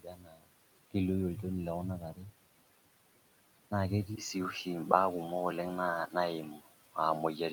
enaa, keliou olchooni lekuuna taare naa ketii sii ooshi imba kumok oleng naimu aah imueyiaritin